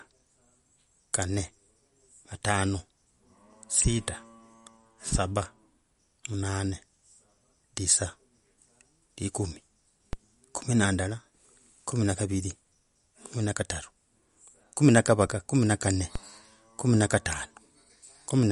ganne, gatano, sita, saba, munane, tisa, likumi, kumi na ndala, kumi na kaviri, kumi na gavage, kumi na ganne, kumi na gatano, kumi